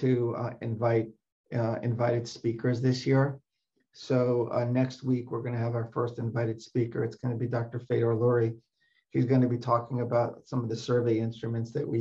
to uh, invite invited speakers this year. So next week, we're going to have our first invited speaker. It's going to be Dr. Fedor Lurie She's going to be talking about some of the survey instruments that we